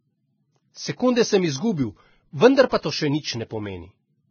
Sekunde sem izgubil, vendar pa to še nič ne pomeni.